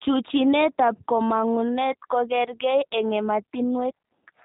Chuchinetab komangunet kokerkee eng ematinwek